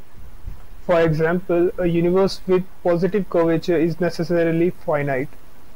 For example, a universe with positive curvature is necessarily finite.